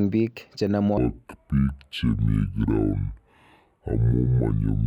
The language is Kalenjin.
biik chenomu ak biik chemii ground ,amuu manyumnyum